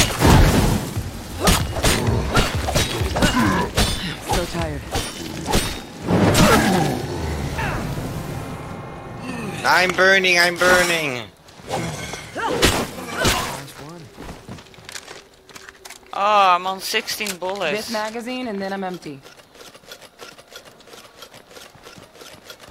so tired. I'm burning, I'm burning. Oh, I'm on 16 bullets. This magazine and then I'm empty.